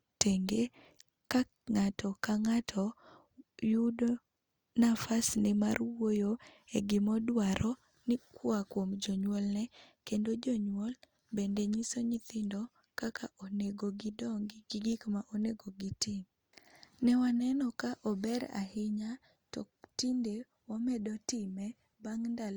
tenge, ka ng'ato kang'ato yudo nafas ne mar wuoyo e gima odwaro ni koa kuom jonyuone. Kendo jonyuol bende nyiso nyithindo kaka onego gidongi gi gik ma onego gitim.. Ne waneno ka ober ahinya to tinde wamedo time bang' ndalo